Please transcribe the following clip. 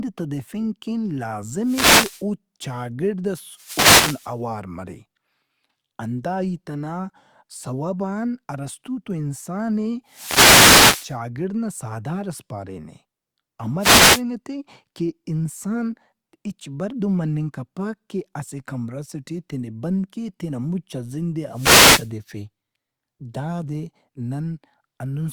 ئے تدیفنگ کن لازم اے کہ چاگڑد ئس اوڑتُن اوار مرے۔ ہندا ہیت ئنا سوب ان ارسطو تو انسان ئے دا چاگڑد نا سہدارس پارینے۔ امر پارینے تہِ؟ کہ انسان ہچ بر دہن مننگ کپک کہ اسہ کمرہ سے ٹے تینے بند کے تینا مچا زندئے ہموڑے تدیفہِ۔ دادے نن ہندن